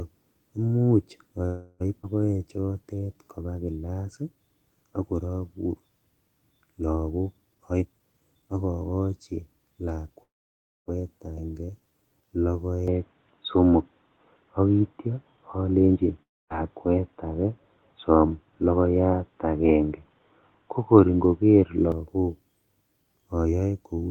imuch oib logoechotet koba class akor okur lagok oeng ak okochi lakwet agenge logoek somok ok itiot olenji lakwet ake som logoyat agenge kokor ingoker lagok oyoe